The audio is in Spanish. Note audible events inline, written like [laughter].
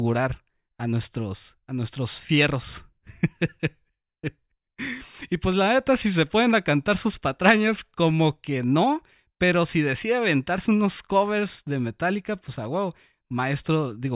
inaugurar a nuestros, a nuestros fierros. [laughs] y pues la neta, si se pueden acantar sus patrañas, como que no. Pero si decide aventarse unos covers de Metallica, pues a maestro, digo,